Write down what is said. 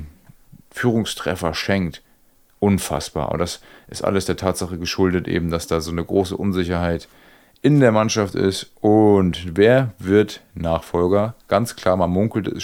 Führungstreffer schenkt. Unfassbar. Und das ist alles der Tatsache geschuldet, eben, dass da so eine große Unsicherheit in der Mannschaft ist. Und wer wird Nachfolger? Ganz klar, man munkelt es